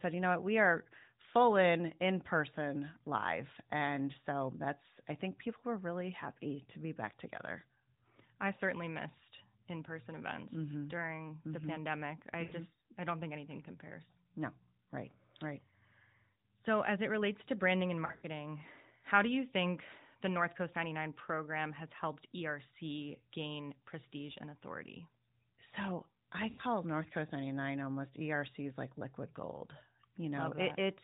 said, you know what, we are full in, in person, live. And so that's, I think people were really happy to be back together. I certainly missed in person events mm-hmm. during the mm-hmm. pandemic. I mm-hmm. just, I don't think anything compares. No, right, right. So, as it relates to branding and marketing, how do you think the North Coast 99 program has helped ERC gain prestige and authority? So, I call North Coast 99 almost ERC's like liquid gold. You know, it, it